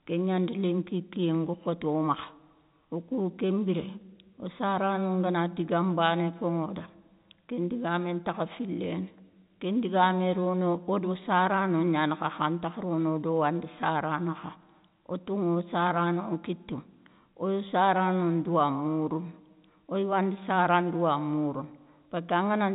kégnandi linki kiyé ngui khoto o makha, okou kén mbiré o sarano ngana dinga mbané konŋo da, kén ndigamé ntakha filéné, kén ndigamé rono odo sarano gna nakha, kha antakha rono odo wandi sara nakha, otonŋo sarano nkitouŋa, oyo sarano ndouwa mourounou, oy wandi sara ndouwa mourounou, parkeu angana